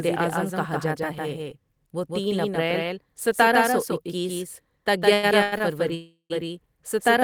وزیر اعظم کہا جاتا ہے وہ تین ؍ اپریل ستارہ سو اکیس تا گیارہ ؍ فروری ستارہ